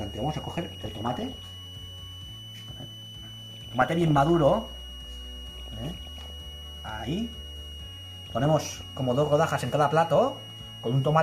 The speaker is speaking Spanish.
vamos a coger el tomate. Tomate bien maduro. ¿eh? Ahí. Ponemos como dos rodajas en cada plato con un